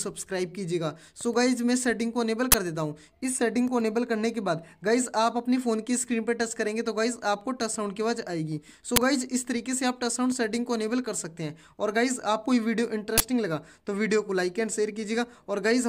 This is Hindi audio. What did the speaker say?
सब्सक्राइब कीजिएगा सो गाइज मैं सेटिंग को अनेबल कर देता हूँ इस सेटिंग को अनेबल करने के बाद गाइज आप अपने फ़ोन की स्क्रीन पर टच करेंगे तो गाइज आपको टच साउंड की आवाज़ आएगी सो गाइज इस तरीके से आप टच साउंड सेटिंग को अनेबल कर सकते सकते हैं और गाइज़ आपको ये वीडियो इंटरेस्टिंग लगा तो वीडियो को लाइक एंड शेयर कीजिएगा और गाइज़